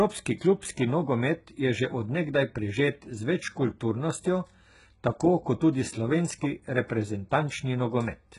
Evropski klubski nogomet je že od nekdaj prežet z večkulturnostjo, tako kot tudi slovenski reprezentančni nogomet.